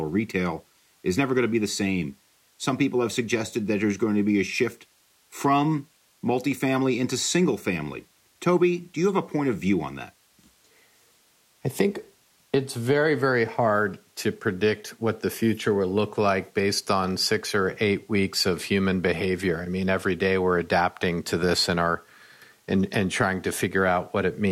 or retail is never going to be the same. Some people have suggested that there's going to be a shift from multifamily into single family. Toby, do you have a point of view on that? I think it's very, very hard to predict what the future will look like based on six or eight weeks of human behavior. I mean, every day we're adapting to this and are and and trying to figure out what it